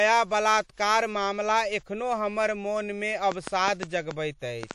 बलात्कार मामला एखनो हमर मोनमे अवसाद जगबैत अछि।